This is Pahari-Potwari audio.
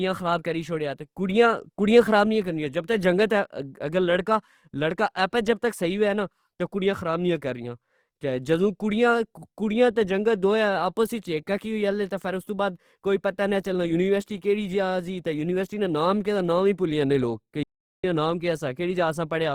خراب کری شوڑیاتہ کڑیاں کڑیاں خراب نی کرنیاں جب تک جنگت اگر لڑکا آپہ جب تک سیہ وہہ نا کڑیاں خراب نی کرنیاتہ جدو کڑیاں تہ جنگت دوئے آپس اچ اکہ وچ پڑنے تہ کوئی پتا نی چلنا یونیورسٹٰ کیڑی یا سی یونیورسٹی نا ناپ کہ سا نام وی پلی جانے لوگ نام کہ سا کیڑی جگا اسں پڑیا